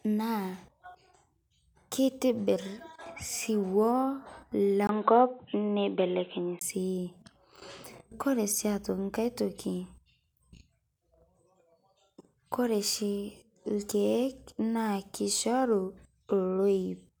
naa keitibiir siuwo le nkop neibelekeny' sii . Kore sii aitokii nkaai ntokii kore shii lkiek naa keishoruu looip